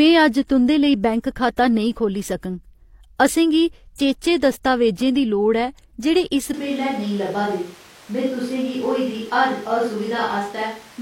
में अज्ज तुं'दे लेई बैंक खाता नेईं खोह्ल्ली सकङ । असें गी चेचे दस्तावेजें दी लोड़ ऐ जेह्ड़े इस बेल्लै नेईं लब्भा दे। में तुसें गी होई दी हर असुविधा आस्तै